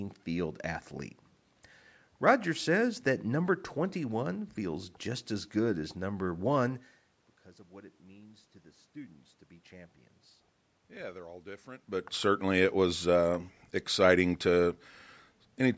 field athlete. Rogers says that number 21 feels just as good as number 1 because of what it means to the students to be champions. Yeah, they're all different, but certainly it was uh, exciting to anytime